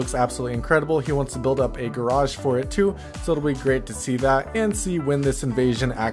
looks absolutely incredible. He wants to build up a garage for it too, so it'll be great to see that and see when this invasion